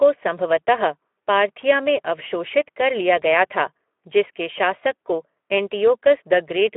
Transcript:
को संभवतः पार्थिया में अवशोषित कर लिया गया था, जिसके शासक को एंटिओकस द ग्रेट